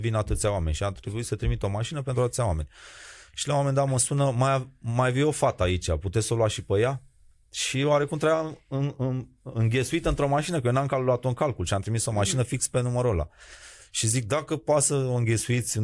vină atâția oameni și a trebuit să trimit o mașină pentru atâția oameni. Și la un moment dat mă sună, mai, mai vii o fată aici, puteți să o luați și pe ea? Și oarecum trăia în, în, înghesuit într-o mașină, că eu n-am luat un calcul și am trimis o mm. mașină fix pe numărul ăla. Și zic, dacă poate să o înghesuiți